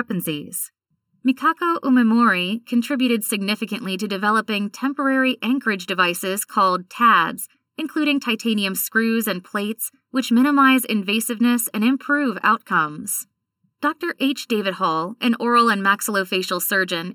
discrepancies. Mikako Umemori contributed significantly to developing temporary anchorage devices called TADs, including titanium screws and plates, which minimize invasiveness and improve outcomes. Dr. H. David Hall, an oral and maxillofacial surgeon,